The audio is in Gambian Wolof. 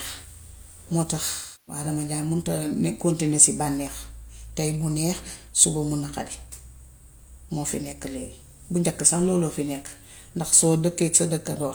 Moo tax aadama njaay mënta kontine si bànneex. Tay mu neex suba mu naqari. Moo fi nekk léegi. Bu njëkk sax looloo fi nekk ndax soo dëkkeek sa dëkkandoo,